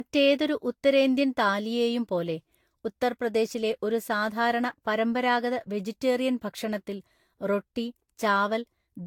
മറ്റേതൊരു ഉത്തരേന്ത്യൻ താലിയെയും പോലെ ഉത്തർപ്രദേശിലെ ഒരു സാധാരണ പരമ്പരാഗത വെജിറ്റേറിയൻ ഭക്ഷണത്തിൽ റൊട്ടി, ചാവൽ,